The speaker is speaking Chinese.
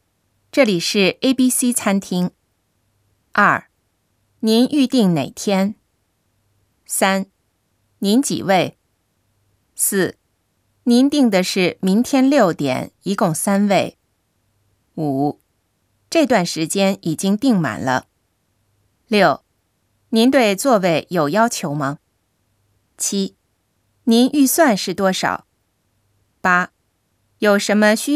这里是 A B C 餐厅。二，您预定哪天？三，您几位？四，您定的是明天六点，一共三位。五，这段时间已经订满了。六，您对座位有要求吗？七，您预算是多少？八。有什么需